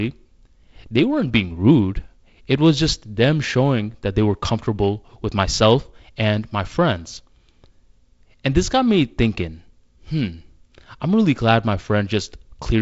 they weren't being rude. It was just them showing that they were comfortable with myself and my friends. And this got me thinking, hmm, I'm really glad my friend just cleared